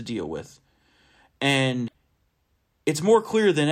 deal with. And it's more clear than